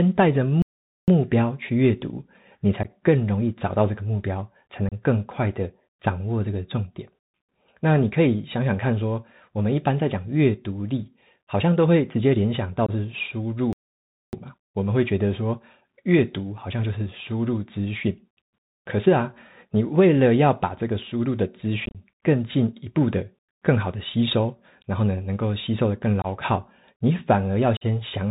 带着目标去阅读，你才更容易找到这个目标，才能更快的掌握这个重点。那你可以想想看，说我们一般在讲阅读力，好像都会直接联想到是输入嘛？我们会觉得说阅读好像就是输入资讯。可是啊，你为了要把这个输入的资讯更进一步的。更好的吸收，然后呢，能够吸收的更牢靠。你反而要先想